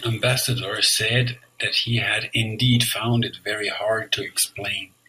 ambassador said that he had indeed found it very hard to explain.